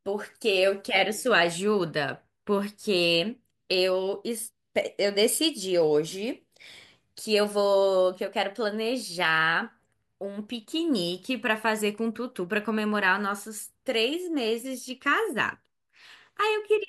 porque eu quero sua ajuda, porque eu, es- eu decidi hoje que eu vou, que eu quero planejar um piquenique pra fazer com o Tutu pra comemorar os nossos três meses de casado. Aí eu queria